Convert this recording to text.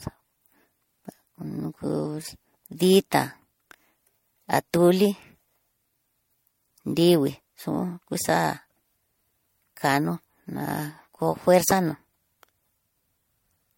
pus ditá, alole nrivii xo kuxa'a kano na ko fuerza ná.